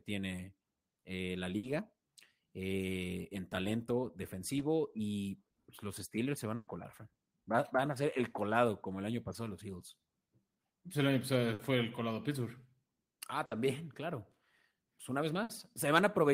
tiene eh, la liga en talento defensivo y pues, los Steelers se van a colar, van a ser el colado, como el año pasado los Eagles. Pues, el año pasado fue el colado Pittsburgh. Ah, también, claro. Pues una vez más, se van a aprovechar